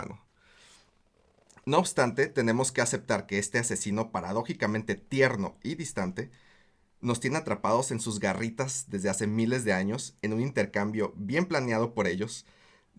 humano. No obstante, tenemos que aceptar que este asesino paradójicamente tierno y distante nos tiene atrapados en sus garritas desde hace miles de años en un intercambio bien planeado por ellos